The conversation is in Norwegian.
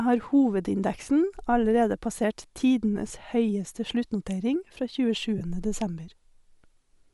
har hovedindeksen allerede passert tidenes høyeste sluttnotering fra 27. desember.